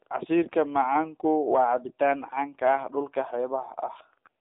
Casiirka macaanku waa cabitaan caan ka ah dhulka xeebaha ah.